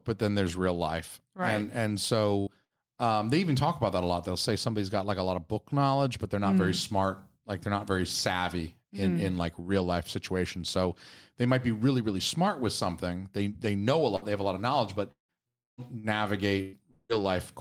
but then there's real life. Right. And and so um, they even talk about that a lot. They'll say somebody's got like a lot of book knowledge, but they're not mm. very smart, like they're not very savvy in, mm. in like real life situations. So they might be really, really smart with something. They they know a lot, they have a lot of knowledge, but don't navigate real life